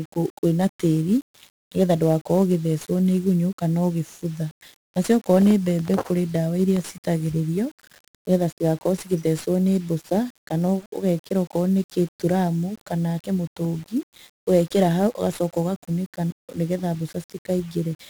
kwĩna tĩri, nĩgetha ndũgakorwo ũgĩthecwo nĩ igunyũ kana ũgĩbutha. Nacio okorwo ni mbembe kũrĩ ndawa irĩa citagĩrĩrio, nĩgetha citigakorwo cigĩthecwo nĩ mbũca kana ũgekĩra okorwo nĩ gĩturamu kana kĩmũtũngi, ũgekĩra haũ ũgacoka ũgakũnika nĩgetha mbũca citikaingĩre.